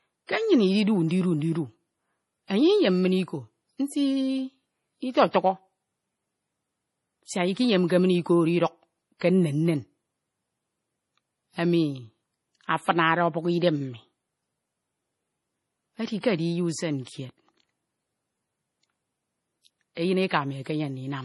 ke nnyin ndida ndidu ndidu enye iyem min iko nsitotukho siak ikeyemke min oro iduk ke nnam nmen emi afinade obinadem mi, edi ke ediyie usen kied eyin eka mi ekeyem ndinsim